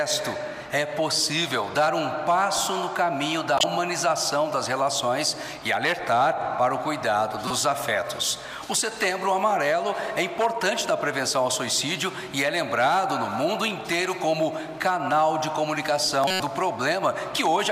gesto, é possível dar um passo no caminho da humanização das relações e alertar para o cuidado dos afetos. O Setembro Amarelo é importante na prevenção ao suicídio e é lembrado no mundo inteiro como canal de comunicação do problema que hoje